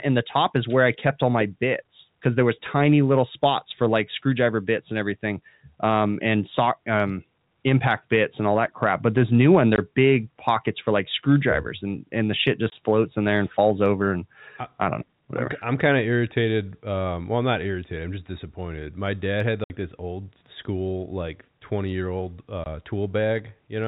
and the top is where I kept all my bits because there was tiny little spots for like screwdriver bits and everything, um, and sock um, impact bits and all that crap. But this new one, they're big pockets for like screwdrivers, and and the shit just floats in there and falls over, and I, I don't know whatever. I'm, I'm kind of irritated. Um, well, I'm not irritated. I'm just disappointed. My dad had like this old school, like 20 year old uh, tool bag, you